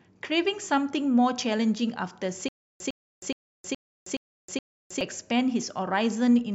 craving something more challenging after six expand his horizon